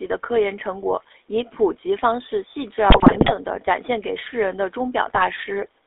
的科研成果以普及方式细致而完整地展现给世人的钟表大师。